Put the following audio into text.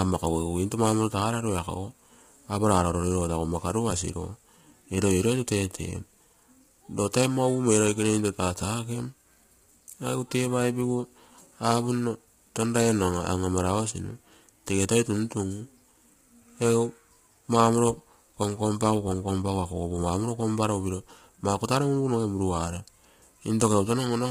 mmo egu maumonto taaroru, egu tepaupigu apunno ton raio nno an-amarasinu tege toi tuntungu egu maumoro konkopagu, konkanpagu ako noge mau kotaro un urugu muruaro, intoko egu